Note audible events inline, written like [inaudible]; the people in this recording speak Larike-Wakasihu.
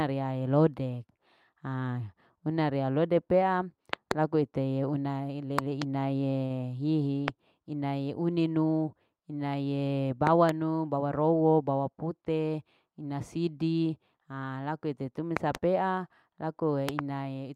rea elode [hesitation] una rea lode pea laku itee una ilele inaye hihi inaye uninu, inaye bawanu bawang rowo. bawa pute ina sidi [hesitation] laku ite itu timusa pea laku inae